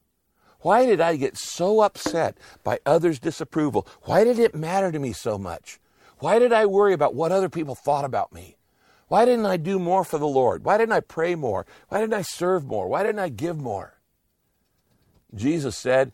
Why did I get so upset by others' disapproval? Why did it matter to me so much? Why did I worry about what other people thought about me? Why didn't I do more for the Lord? Why didn't I pray more? Why didn't I serve more? Why didn't I give more? Jesus said